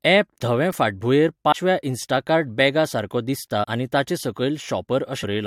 App धवे फाटभुंयेर पाचव्या इन्स्टाकार्ट बॅगा सारको दिसता आनी ताचे सकयल शॉपर अशें बरयलां.